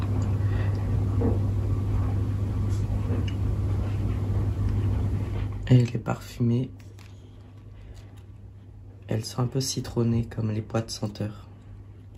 Et elle est parfumée elles sont un peu citronnées comme les de senteurs.